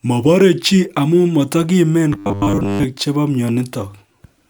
Mobore chii amu motokimen koborunoik chebo myonitok